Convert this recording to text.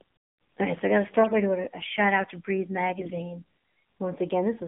all right so i got to start by doing a, shout out to breathe magazine once again this is